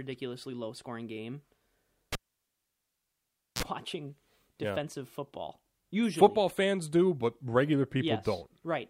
ridiculously low scoring game watching defensive yeah. football. Usually. Football fans do, but regular people yes. don't. Right.